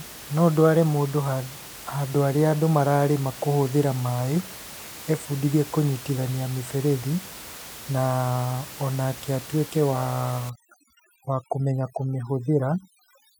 no ndware mũndũ handũ harĩa andũ mararĩma kuhũthĩra maaĩ ebundithie kũnyitithania miberethi na onake atuĩke wa kũmenya kũmĩhũthĩra